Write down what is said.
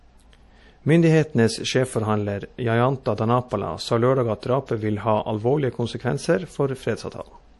Myndighetenes sjefforhandler, Jayantha Dhanapala, sa lørdag at drapet vil ha alvorlige konsekvenser for fredsavtalen.